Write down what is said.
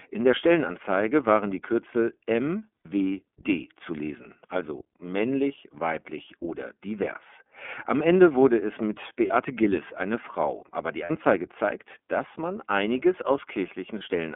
In der Stellenanzeige waren die Kürzel MWD zu lesen, also männlich, weiblich oder divers. Am Ende wurde es mit Beate Gillis eine Frau, aber die Anzeige zeigt, dass man einiges aus kirchlichen